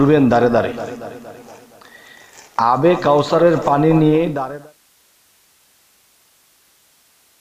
ঘুরবেন দাঁড়ে দাঁড়ে আবে কাউসারের পানি নিয়ে দাঁড়ে দাঁড়ে ঘুরবেন তাহলে